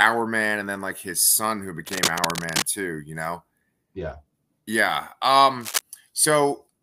Hourman and then like his son who became Hourman too, you know? Yeah. Yeah. Um, so